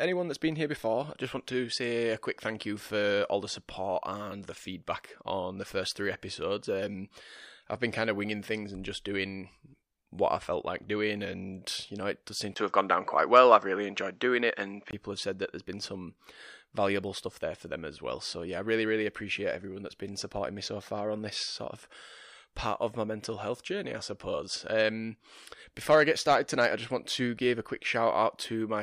anyone that's been here before, I just want to say a quick thank you for all the support and the feedback on the first three episodes. Um, I've been kind of winging things and just doing what I felt like doing, and you know, it does seem to have gone down quite well. I've really enjoyed doing it, and people have said that there's been some valuable stuff there for them as well. So, yeah, I really, really appreciate everyone that's been supporting me so far on this sort of part of my mental health journey, I suppose. Um, before I get started tonight, I just want to give a quick shout out to my